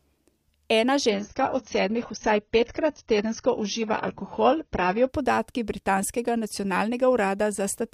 Ena ženska od sedmih vsaj petkrat tedensko uživa alkohol, pravijo podatki britanskega nacionalnega urada za